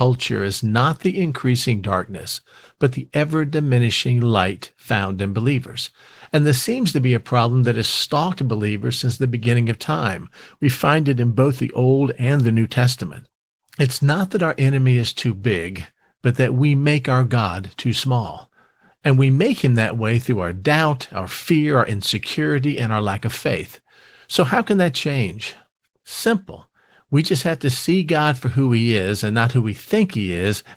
culture is not the increasing darkness, but the ever diminishing light found in believers. And this seems to be a problem that has stalked believers since the beginning of time. We find it in both the Old and the New Testament. It's not that our enemy is too big, but that we make our God too small. And we make him that way through our doubt, our fear, our insecurity, and our lack of faith. So, how can that change? Simple. We just have to see God for who he is and not who we think he is